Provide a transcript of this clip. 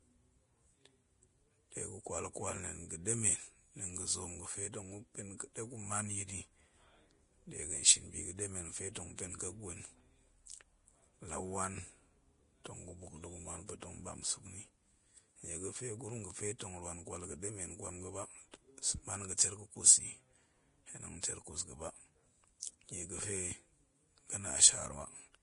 ɗe ga̱ kwal kwal nɗa̱a̱n ga̱demen nɗa̱a̱n gazoom cafe tans gupen ɗe gu man yit yi dega̱n shon bi ga̱ɗemen ga̱fe tong pen kek gwen lawan, tong gu 3uk da̱gu man pa̱tong ɗam suk nni, nnie ga̱fe gurum ga̱fe tong rwan kwal ga̱ɗemen nkwam ga̱ ba, man ga̱ teer ga̱kus ni, hen hong teer kus ga̱ba, nnie ga̱fe ga̱na̱ a shaar ba